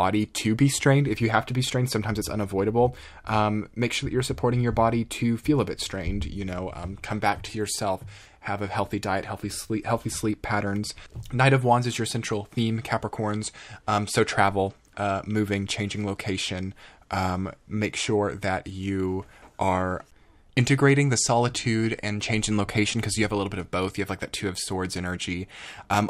body to be strained. If you have to be strained, sometimes it's unavoidable. Um, make sure that you're supporting your body to feel a bit strained. You know, um, come back to yourself have a healthy diet, healthy sleep, healthy sleep patterns. Knight of Wands is your central theme, Capricorns. Um, so travel, uh, moving, changing location, um, make sure that you are integrating the solitude and change in location because you have a little bit of both. You have like that two of swords energy. Um,